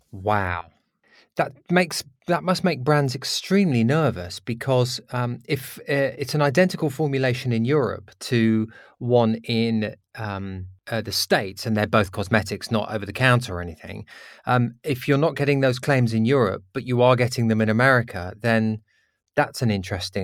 Wow, that makes that must make brands extremely nervous because um, if uh, it's an identical formulation in Europe to one in um, uh, the states, and they're both cosmetics, not over the counter or anything. Um, if you're not getting those claims in Europe, but you are getting them in America, then that's an interesting